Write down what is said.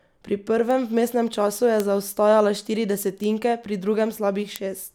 Pri prvem vmesnem času je zaostajala štiri desetinke, pri drugem slabih šest.